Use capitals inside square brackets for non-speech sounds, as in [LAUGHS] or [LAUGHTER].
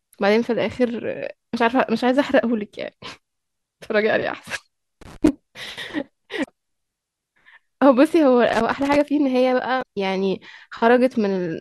بعدين في الاخر آه، مش عارفة مش عايزة احرقهولك يعني اتفرجي عليه احسن [LAUGHS] هو بصي هو هو احلى حاجة فيه ان هي بقى يعني خرجت من ال...